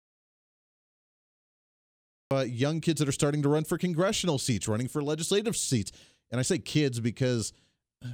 uh, young kids that are starting to run for congressional seats, running for legislative seats. And I say kids because. Uh,